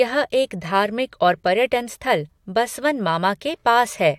यह एक धार्मिक और पर्यटन स्थल 'बसवन मामा' के पास है।